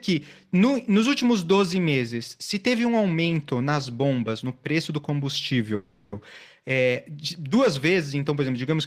que no, nos últimos 12 meses, se teve um aumento nas bombas, no preço do combustível, é, duas vezes, então, por exemplo, digamos